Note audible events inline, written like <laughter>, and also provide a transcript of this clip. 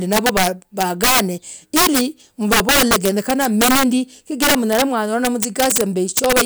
ili uvavol <hesitation> genyekana mrenye ndii chigirah mnyalah kurolana mgasii na mmb <hesitation> ichovaa